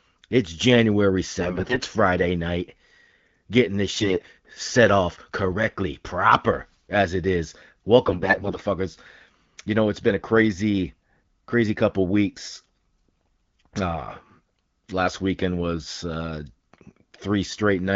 It's January 7th, it's Friday night. Getting this shit set off correctly, proper as it is. Welcome back, motherfuckers. You know, it's been a crazy, crazy couple weeks. Uh, last weekend was uh, three straight nights